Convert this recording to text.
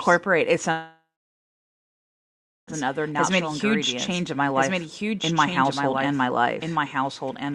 that incorporate essential has made a huge change in my life in my household and my life.